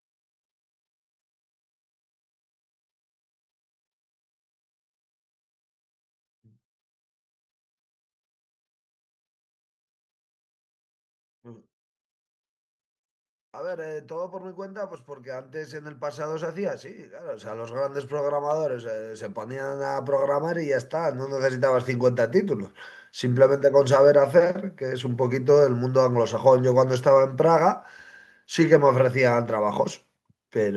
A ver, eh, todo por mi cuenta, pues porque antes en el pasado se hacía así, claro, o sea, los grandes programadores eh, se ponían a programar y ya está, no necesitabas 50 títulos, simplemente con saber hacer, que es un poquito el mundo anglosajón. Yo cuando estaba en Praga sí que me ofrecían trabajos,